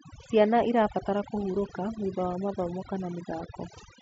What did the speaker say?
Ciana irabatara kũhũrũka thutha wa mathomo kana mithako